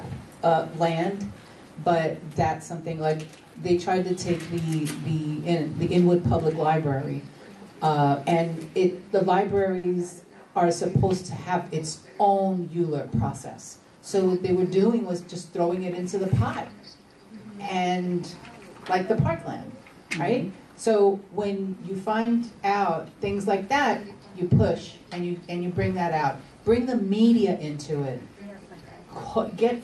uh, land, but that's something like, they tried to take the, the, in, the Inwood Public Library, uh, and it, the libraries are supposed to have its own ULURP process. So what they were doing was just throwing it into the pot, and like the parkland, right? Mm -hmm. So when you find out things like that, you push and you and you bring that out. Bring the media into it. Get